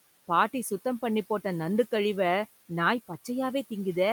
பாட்டி சுத்தம் பண்ணி போட்ட நண்டு கழிவை நாய் பச்சையாவே திங்குதே.